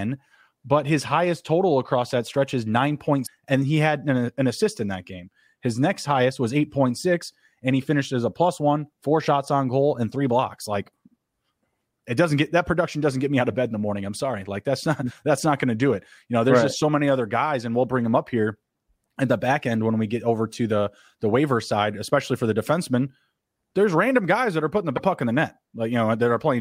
but his highest total across that stretch is nine point and he had an, an assist in that game. His next highest was 8.6, and he finished as a plus one, four shots on goal, and three blocks. Like, it doesn't get that production doesn't get me out of bed in the morning. I'm sorry. Like that's not that's not going to do it. You know, there's right. just so many other guys, and we'll bring them up here at the back end when we get over to the the waiver side, especially for the defensemen. There's random guys that are putting puck in the net, like you know, that are playing